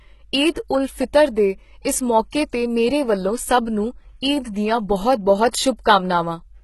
ਈਦ ਉਲ ਫਿਤਰ ਦੇ ਇਸ ਮੌਕੇ ਤੇ ਮੇਰੇ ਵੱਲੋਂ ਸਭ ਨੂੰ ਈਦ ਦੀਆਂ ਬਹੁਤ ਬਹੁਤ ਸ਼ੁਭਕਾਮਨਾਵਾਂ।